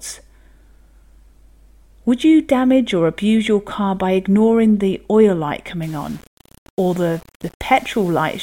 Would you damage or abuse your car by ignoring the oil light coming on or the, the petrol light